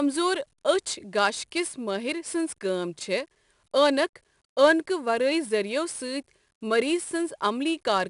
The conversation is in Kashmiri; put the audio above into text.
کَمزور أچھۍ گاشٕكِس مٲہِر سٕنٛز كٲم چھےٚ عٲنکہٕ عٲنكہٕ ورٲے ذٔریو سٕتۍ مریض سٕنٛز عملی